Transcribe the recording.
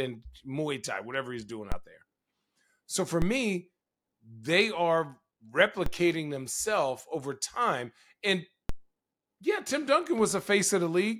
and Muay Thai, whatever he's doing out there. So for me, they are replicating themselves over time. And yeah, Tim Duncan was the face of the league,